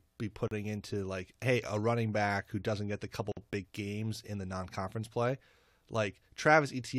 be putting into like, hey, a running back who doesn't get the couple big games in the non-conference play? Like Travis Etienne